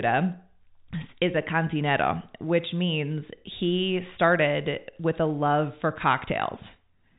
is a cantinero, which means he started with a love for cocktails.